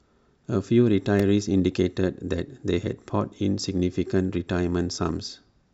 A few retirees indicated that they had poured in significant retirement sums